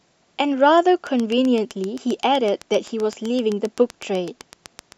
and rather conveniently he added that he was leaving the book trade